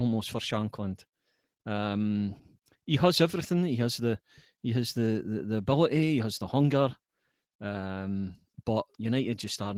almost for Shankland. Um, he has everything. He has the he has the, the, the ability, he has the hunger, um, but United just aren't